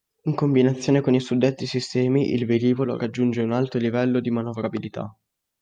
In combinazione con i suddetti sistemi, il velivolo raggiunge un alto livello di manovrabilità.